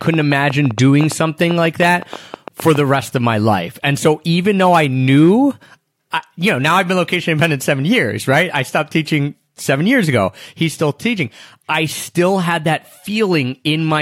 couldn't imagine doing something like that for the rest of my life. And so even though I knew, I, you know, now I've been location independent seven years, right? I stopped teaching seven years ago. He's still teaching. I still had that feeling in my